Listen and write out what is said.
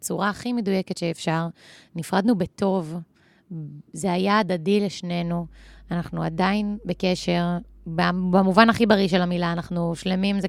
ובצורה הכי מדויקת שאפשר. נפרדנו בטוב, זה היה הדדי לשנינו, אנחנו עדיין בקשר, במובן הכי בריא של המילה, אנחנו שלמים, זה